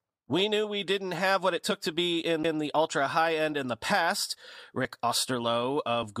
We knew we didn't have what it took to be in the ultra high end in the past, Rick Osterloh of